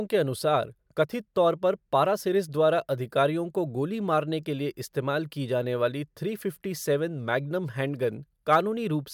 के अनुसार, कथित तौर पर पारासिरिस द्वारा अधिकारियों को गोली मारने के लिए इस्तेमाल की जाने वाली three fifty seven magnum handgun कानूनी रूप